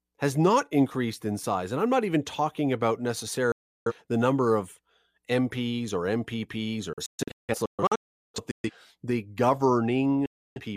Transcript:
has not increased in size? And I'm not even talking about necessarily the number of MPs or MPPs or city councilors. We're not talking about the the governing